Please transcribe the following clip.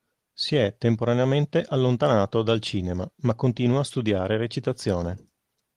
Si è temporaneamente allontanato dal cinema, ma continua a studiare recitazione.